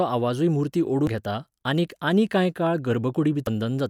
आवाजूय मुर्तीं ओडून घेता आनीक आनी कांय काळ गर्भकुडीभितर स्पंदन जाता.